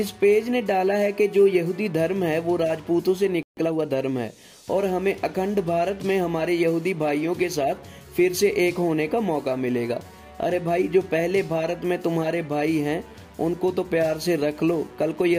इस पेज ने डाला है कि जो यहूदी धर्म है वो राजपूतों से निकला हुआ धर्म है और हमें अखंड भारत में हमारे यहूदी भाइयों के साथ फिर से एक होने का मौका मिलेगा अरे भाई जो पहले भारत में तुम्हारे भाई हैं उनको तो प्यार से रख लो कल को